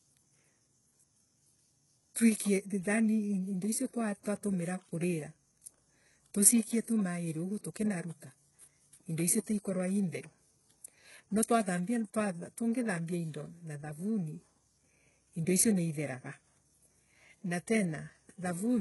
tuikie thani indo icio twa twatumira kurira tucikie tu mairi uguo tukinaruta indo icio tikorwa itheru no twathambia Tungithambia indo na thavuni indo icio ni itheraga. Na tena thavuni